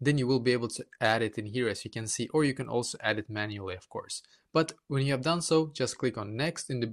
then you will be able to add it in here as you can see, or you can also add it manually, of course. But when you have done so, just click on next in the